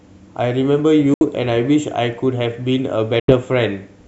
I remember you and I wish I could have been a better friend